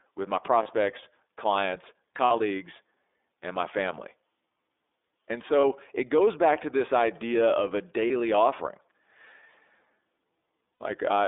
with my prospects, clients, colleagues, and my family. And so it goes back to this idea of a daily offering. Like I,